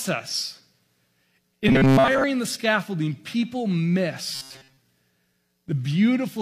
process, in admiring the scaffolding, people missed the beautiful